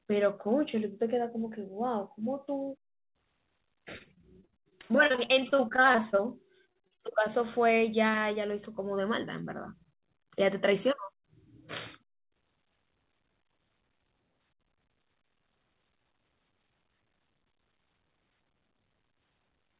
Pero, concho, tú te quedas como que, wow, ¿cómo tú? Bueno, en, en tu caso, en tu caso fue ya, ya lo hizo como de maldad, en verdad. Ya te traicionó.